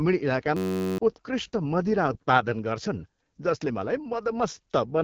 इलाकामा उत्कृष्ट मदिरा उत्पादन गर्छन् जसले मलाई मदमस्त